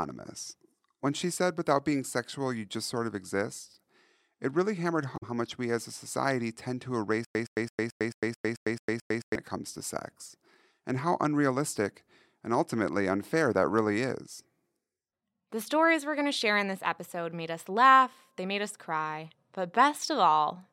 anonymous. When she said, without being sexual, you just sort of exist, it really hammered how much we as a society tend to erase it comes to sex, and how unrealistic and ultimately unfair that really is. The stories we're going to share in this episode made us laugh, they made us cry, but best of all,